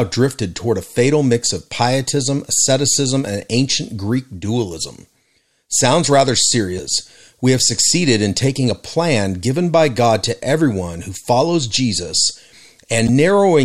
drifted toward a fatal mix of pietism, asceticism, and ancient Greek dualism. Sounds rather serious, is. We have succeeded in taking a plan given by God to everyone who follows Jesus and narrowing